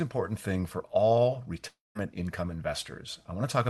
important thing for all retirement income investors. I want to talk